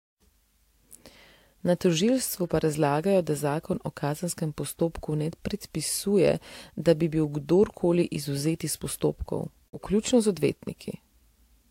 Na tožilstvu pa razlagajo, da zakon o kazenskem postopku ne predpisuje, da bi bil kdor koli izvzet iz postopkov, vključno z odvetniki.